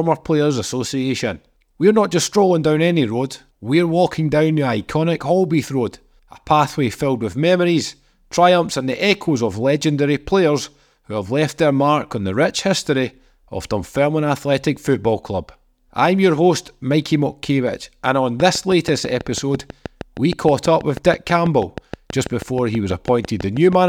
Former Players Association. We're not just strolling down any road, we're walking down the iconic Halbeath Road, a pathway filled with memories triumphs and the echoes of legendary players who have left their mark on the rich history of Dunfermline Athletic Football Club. I'm your host, Mikey Mokkiewicz, and on this latest episode, we caught up with Dick Campbell just before he was appointed the new